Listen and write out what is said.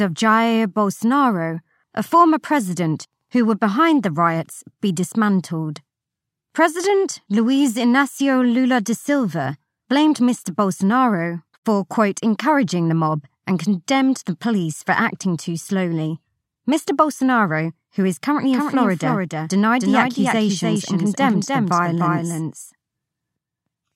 of Jair Bolsonaro, a former president who were behind the riots be dismantled. President Luiz Inácio Lula da Silva blamed Mr. Bolsonaro for, quote, encouraging the mob and condemned the police for acting too slowly. Mr. Bolsonaro, who is currently in Florida, denied the accusations and condemned the violence.